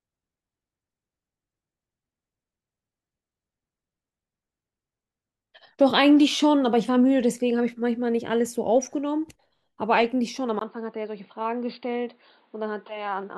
Doch, eigentlich schon, aber ich war müde, deswegen habe ich manchmal nicht alles so aufgenommen. Aber eigentlich schon. Am Anfang hat er ja solche Fragen gestellt und dann hat er ja am